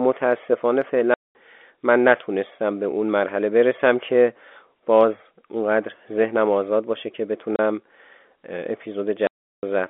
متاسفانه فعلا من نتونستم به اون مرحله برسم که باز اونقدر ذهنم آزاد باشه که بتونم اپیزود جدید ضبط